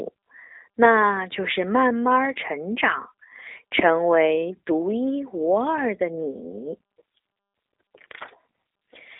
那就是慢慢成长，成为独一无二的你。